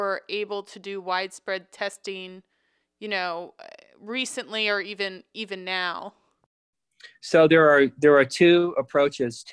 able to do widespread testing, you know, recently or even even now? So there are there are two approaches